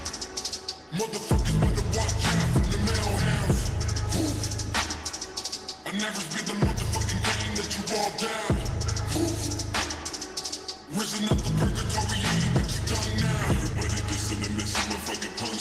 Motherfuckers better watch out from the Woof. I never be the motherfucking game that you all down. Woof. Risen up the purgatory, yeah, you done now. Everybody dissing and missing.